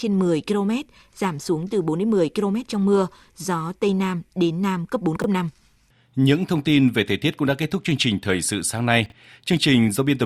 trên 10 km, giảm xuống từ 4 đến 10 km trong mưa, gió Tây Nam đến Nam cấp 4, cấp 5. Những thông tin về thời tiết cũng đã kết thúc chương trình thời sự sáng nay. Chương trình do biên tập